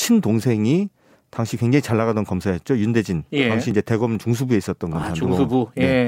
친동생이 당시 굉장히 잘 나가던 검사였죠. 윤대진. 예. 당시 이제 대검 중수부에 있었던 검사고. 아, 중수부. 예. 네.